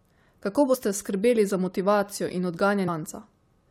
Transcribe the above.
Kako boste skrbeli za motivacijo in odganjanje spanca?